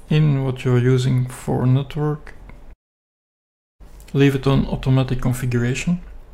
in what you're using for network, leave it on automatic configuration.